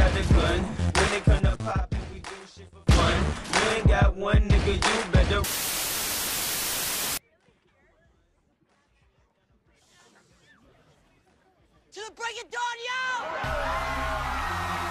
got the gun. When it come to poppin', we do shit for fun. You ain't got one nigga, you better. To the break of dawn, yo!